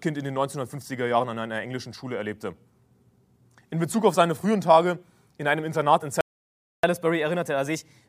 Kind in den 1950er Jahren an einer englischen Schule erlebte. In Bezug auf seine frühen Tage in einem Internat in Salisbury erinnerte er sich,